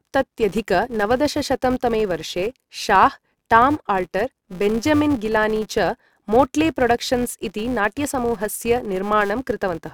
सप्तसप्तत्यधिक नवदशशतं तमे वर्षे Shah, Tom Alter, Benjamin Gilani च मोट्ले प्रोडक्शन्स् इति नाट्यसमूहस्य निर्माणं कृतवन्तः ।